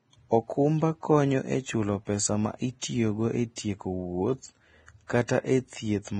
okumba konyo e chulo pesa ma itiyogo e tieko wuoth kata e thieth